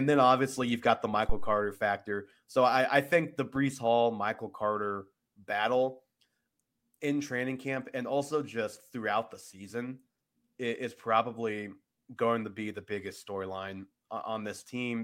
then obviously you've got the Michael Carter factor. So I, I think the Breece Hall, Michael Carter battle in training camp and also just throughout the season is probably going to be the biggest storyline on this team